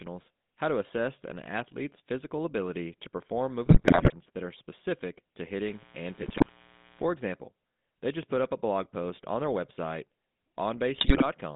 how to assess an athlete's physical ability to perform movement patterns that are specific to hitting and pitching. For example, they just put up a blog post on their website, onbaseu.com,